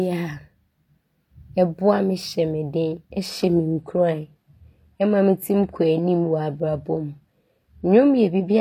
a ɔboa me hyɛ me den, ɔhyɛ me nkuran ma ntim kɔ anim wɔ abrabɔ mu. Nnwom yɛ bibi